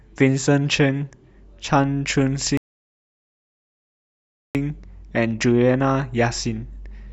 Vincent Cheng Chan Chun Sing and Juliana Yasin